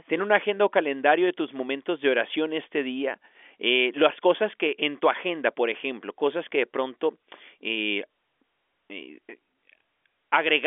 Ten una agenda o calendario de tus momentos de oración este día. Eh, las cosas que en tu agenda, por ejemplo, cosas que de pronto eh, eh,